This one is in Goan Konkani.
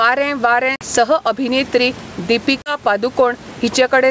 वारें वारें सह अभिनेत्री दीपिका पादुकोण हिचेकडेन